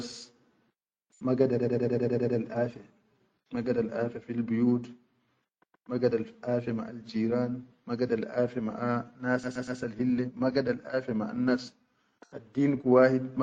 bas magadal afe magadal afeh fil buyut magadal afe maʼal jiran, magadal afe maʼa nasal hilleh, magadal afe maʼa nasan a deen ku wahid